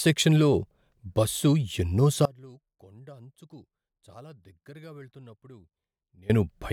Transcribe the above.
సెక్షన్లో బస్సు ఎన్నో నేను